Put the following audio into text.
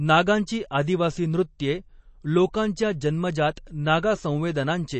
नागांची आदिवासी नृत्ये लोकांच्या जन्मजात नागा संवेदनांचे